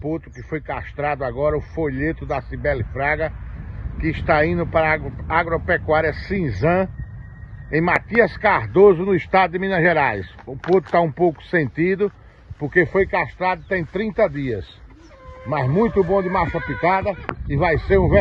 puto que foi castrado agora, o folheto da Cibele Fraga, que está indo para a agropecuária Cinzã, em Matias Cardoso, no estado de Minas Gerais. O puto está um pouco sentido, porque foi castrado tem 30 dias. Mas muito bom de marcha picada e vai ser um